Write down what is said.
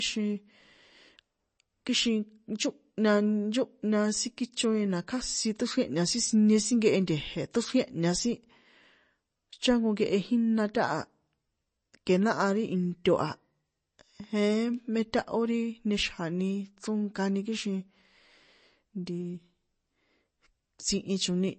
kixin, kixin nchónhña nchónhña sin kíchóni na casi ṭóxriènhña sin sinie sin nkehe nte̱je̱, ṭóxriènhà sin, chá nko nkehe jína táha, ke náha ri into a, jeén mé táhó ri nixjani chronkani kixin, ntiiii, tsihi choni.